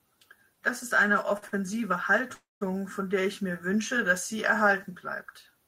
Das ist eine offensive Haltung, von der ich mir wünsche, dass sie erhalten bleibt.